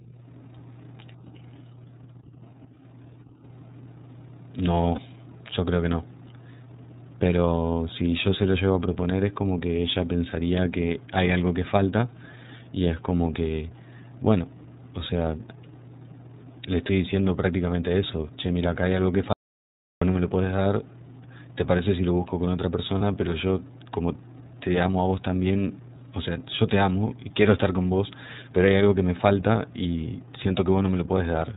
No, yo creo que no. Pero si yo se lo llego a proponer es como que ella pensaría que hay algo que falta y es como que, bueno, o sea, le estoy diciendo prácticamente eso. Che, mira, acá hay algo que vos no me lo podés dar, te parece si lo busco con otra persona, pero yo como te amo a vos también, o sea, yo te amo y quiero estar con vos, pero hay algo que me falta y siento que vos no me lo podés dar.